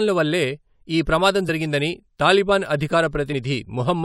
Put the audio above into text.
వల్లే ఈ ప్రమాదం జరిగిందని తాలిబాన్ అధికార ప్రతినిధి ముహమ్మద్